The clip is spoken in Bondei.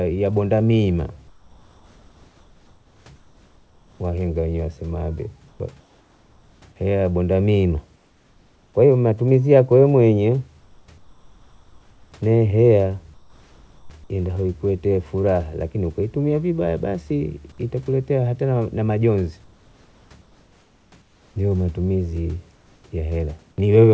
yabonda miima wahenga wenyewe wasemavyo hea yabonda miima kwa hiyo matumizi yako mwenyewe ni hea indahakulehe furaha lakini ukiitumia vibaya basi itakuletea hata na majonzi ndio matumizi ya hea, ni wewe